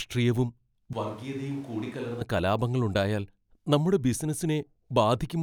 രാഷ്ട്രീയവും വർഗീയതയും കൂടിക്കലർന്ന് കലാപങ്ങളുണ്ടായാൽ നമ്മുടെ ബിസിനസ്സിനെ ബാധിക്കുമോ